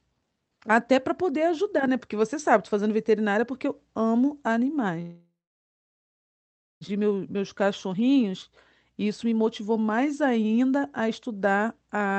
Até para poder ajudar, né? Porque você sabe, tô fazendo veterinária porque eu amo animais, meu- meus cachorrinhos, isso me motivou mais ainda a estudar a